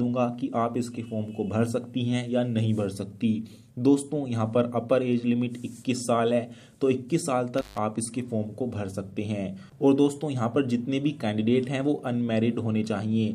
दूंगा कि आप इसके फॉर्म को भर सकती हैं या नहीं भर सकती दोस्तों यहाँ पर अपर एज लिमिट 21 साल है तो 21 साल आप इसके फॉर्म को भर सकते हैं और दोस्तों यहाँ पर जितने भी कैंडिडेट हैं वो अनमेरिड होने चाहिए